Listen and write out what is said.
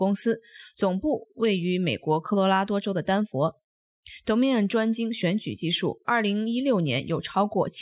公司，总部位于美国科罗拉多州的丹佛。d o m i n i o n 专精选举技术，2016年有超过